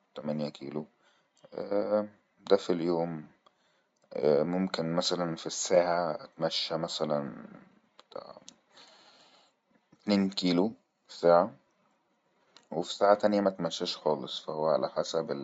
تمانيه كيلو اااء دافي اليوم ممكن مثلا في الساعة اتمشى مثلا اتنين كيلو ساعة و في ساعة تانيه ماتمشاش خالص فهو على حسب